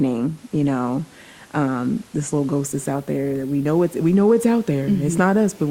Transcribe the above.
happening, you know. Um, this little ghost is out there that we know it's we know it's out there. Mm-hmm. It's not us, but